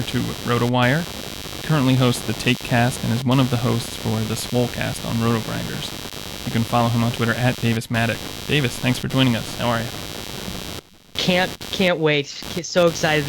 to RotoWire. He currently hosts the TakeCast and is one of the hosts for the Swolecast on RotoGrinders. You can follow him on Twitter at Davis Mattek. Davis, thanks for joining us. How are you? Can't can't wait. So excited to